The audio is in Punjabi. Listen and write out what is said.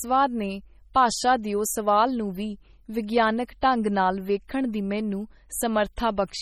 ਨੇ ਭਾਸ਼ਾ ਦਿਓ ਸਵਾਲ ਨੂੰ ਵੀ ਵਿਗਿਆਨਕ ਢੰਗ ਨਾਲ ਵੇਖਣ ਦੀ ਮੈਨੂੰ ਸਮਰਥਾ ਬਖਸ਼ੀ.